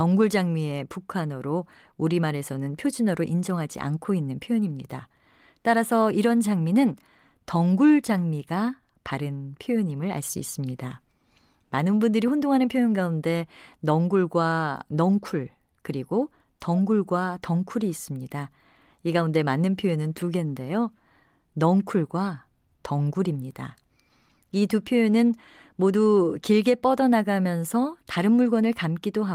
덩굴장미의 북한어로 우리말에서는 표준어로 인정하지 않고 있는 표현입니다. 따라서 이런 장미는 덩굴장미가 바른 표현임을 알 수 있습니다. 많은 분들이 혼동하는 표현 가운데 넝굴과 넝쿨 그리고 덩굴과 덩쿨이 있습니다. 이 가운데 맞는 표현은 두 개인데요. 넝쿨과 덩굴입니다. 이두 표현은 모두 길게 뻗어나가면서 다른 물건을 감기도